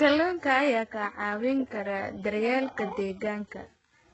Kalluunka ayaa kaa caawin kara daryeelka deegaanka.